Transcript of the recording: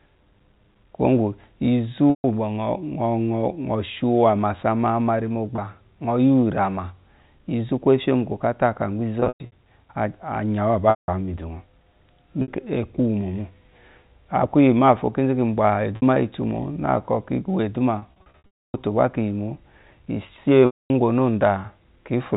Kwuwó ŋgwù izú gbà ŋɔ̀ ŋɔ ŋɔ ŋɔ̀ shi wu àmàsa mamari mu ɔgba, ŋɔ yí wu iràmà, izú kwó é fyé mu kwɔ̀kátá à kà mgbɛ́ izɔ̂fyì a a a à nyà wú à bâ tà mìdù ŋɔ ée kwú wu mò mô. A kwu íyì mâfo kínzú ki mbwà ɛ̀dúmà íyì utu mò, nâ kɔ kì kù wo ɛ̀dúmà mu kwúyòtò gbá ki yìmò, i shéyè múŋgwù ɔnɔ̂ndà, kǐ